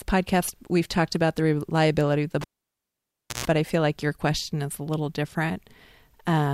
podcast, we've talked about the reliability of the but I feel like your question is a little different.